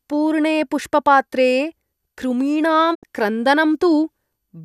सम्पूर्णे पुष्पपात्रे कृमीणां क्रन्दनं तु